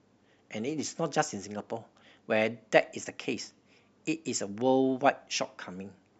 and it is not just in Singapore where that is the case it is a worldwide shortcoming